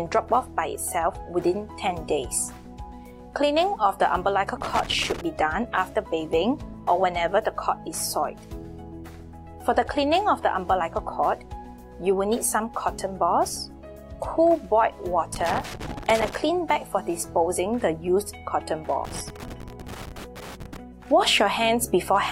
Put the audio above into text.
drop off by itself within 10 days. Cleaning of the umbilical cord should be done after bathing or whenever the cord is soiled. For the cleaning of the umbilical cord, you will need some cotton balls, cool boiled water, and a clean bag for disposing the used cotton balls. Wash your hands before